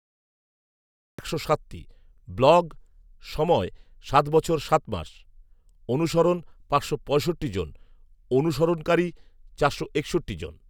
একশো সাতটি, ব্লগ সময় সাত বছর সাত মাস, অনুসরণ পাঁচশো পঁয়ষট্টি জন, অনুসরণকারী চারশো একষট্টি জন